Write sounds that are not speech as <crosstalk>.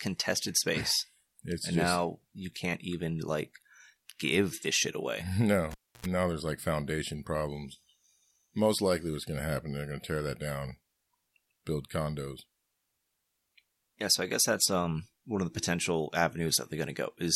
contested space. <sighs> It's and just, now you can't even like give this shit away. <laughs> No, and now there's like foundation problems. Most likely, what's going to happen? They're going to tear that down, build condos. Yeah, so I guess that's um one of the potential avenues that they're going to go is